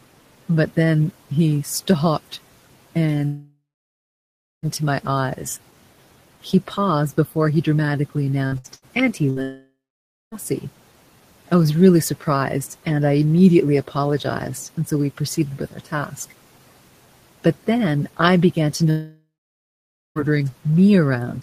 But then he stopped and into my eyes. He paused before he dramatically announced, Auntie Linda, bossy. I was really surprised and I immediately apologized, and so we proceeded with our task. But then I began to ordering me around.